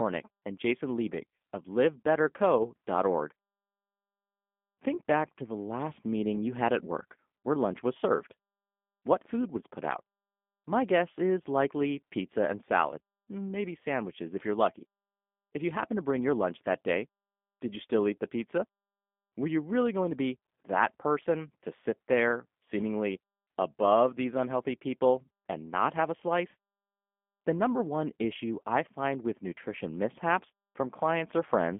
Gornik and Jason Loebig of livebetterco.org. Think back to the last meeting you had at work where lunch was served. What food was put out? My guess is likely pizza and salad, maybe sandwiches if you're lucky. If you happen to bring your lunch that day, did you still eat the pizza? Were you really going to be that person to sit there, seemingly above these unhealthy people, and not have a slice? The number one issue I find with nutrition mishaps from clients or friends